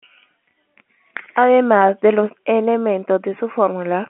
Además de los elementos de su fórmula,